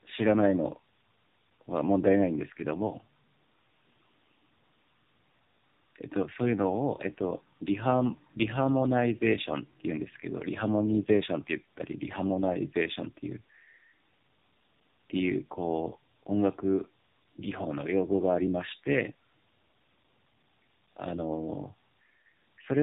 知らないのは問題ないんですけども、えっと、そういうのを、えっと、リハ、リハモナイゼーションっていうんですけど、リハモニゼーションって言ったり、リハモナイゼーションっていう、っていう、こう、音楽技法の用語がありまして、あの、それ